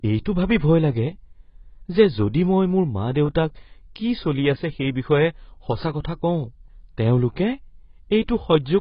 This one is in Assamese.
এইটো ভাবি ভয় লাগে যে যদি মই মোৰ মা-দেউতাক কি চলি আছে সেই বিষয়ে সঁচা কথা কওঁ, তেওঁলোকে এইটো সহ্য